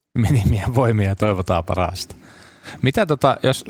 minimien voimia ja toivotaan parasta. Mitä tota, jos